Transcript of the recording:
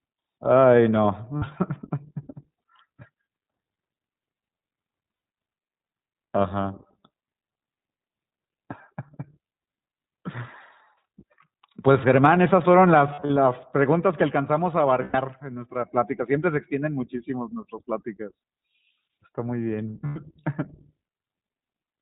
Ay, no. Ajá. Pues Germán, esas fueron las, las preguntas que alcanzamos a abarcar en nuestra plática. Siempre se extienden muchísimo nuestras pláticas. Está muy bien.